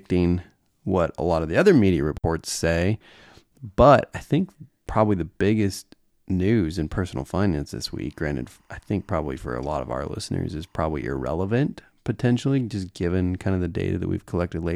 what a lot of the other media reports say. But I think probably the biggest news in personal finance this week, granted, I think probably for a lot of our listeners, is probably irrelevant potentially, just given kind of the data that we've collected